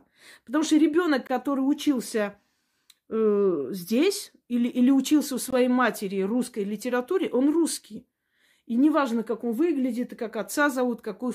Потому что ребенок, который учился э, здесь или, или учился у своей матери русской литературе, он русский. И неважно, как он выглядит, и как отца зовут, какую